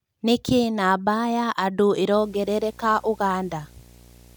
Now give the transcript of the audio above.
Nĩkĩĩ namba ya andũ ĩrongerereka ũganda ?